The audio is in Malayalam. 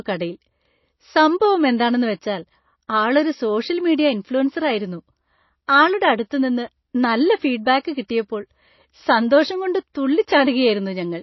കടയിൽ; സംഭവം എന്താണെന്നുവെച്ചാൽ ആളൊരു സോഷ്യൽ മീഡിയ ഇൻഫ്ലുവൻസറായിരുന്നു; ആളുടെ അടുത്ത് നിന്ന് നല്ല ഫീഡ്ബാക്ക് കിട്ടിയപ്പോൾ സന്തോഷം കൊണ്ട് തുള്ളിച്ചാടുകയായിരുന്നു ഞങ്ങൾ.